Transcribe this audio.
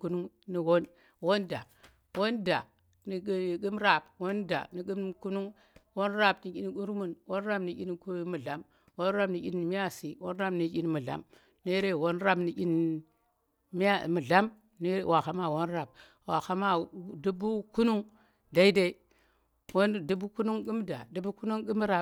kunug won, won da, won da ƙu̱m rap, won da ƙu̱m kunung, won rap nu̱, won rap nu̱ ɗyin mu̱dlam, won rap nu̱ ɗyin myaasi, won rap nu̱ ɗyin mu̱dlam, nere won rap nu̱ ɗyin mu̱dlam, wa kha ma won rap, wa khama du̱pu̱ kunung daidai du̱bu̱ kunung ƙu̱m da, du̱bu̱ kunung ƙu̱m rap,